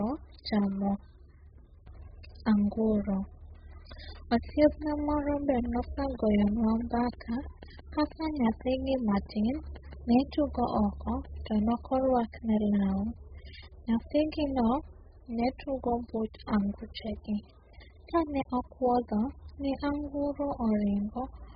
chamo anguro. Osiepna moro be nosegoyonwa mbaka kaka nyathigi matin netugo oko to nokoruakne lau. Nyathigino netugo but anguchegi, kane okwotho ne anguro oringo